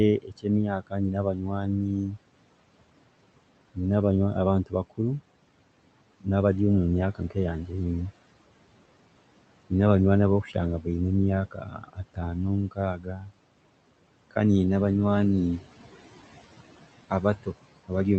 ekyemyaaka nyine abanywaani nyine abantu bakuru nabari omumyaaka nkeyangye eyi nyine. Nyine abanywaani abu orikushanga biine emyaaka ataano, nkaaga, kandi nyine abanywaani abato, abari